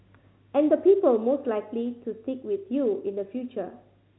and the people most likely to stick with you in the future